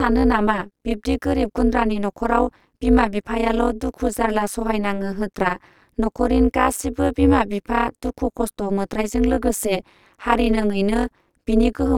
सानो नामा बिब्दि गोरिब गुन्द्रानि न'खराब बिमा बिफायाल दुखु जार्ला सहायनाङो होत्रा न'खरिन गासिबो बिमा बिफा दुखु खस्थ मोत्रायजों लोगोसे हारिनोङैनो बिनि गोहोमा